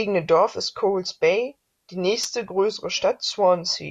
Dorf ist Coles Bay, die nächste größere Stadt Swansea.